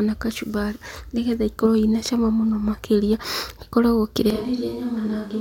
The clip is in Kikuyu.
kana kacumbari nĩ getha ikorwo inacama mũno makĩria. Ũkoragwo ũkĩrĩanĩria nyama na ngima,